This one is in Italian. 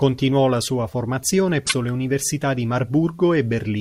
Continuò la sua formazione presso le Università di Marburgo e Berlino.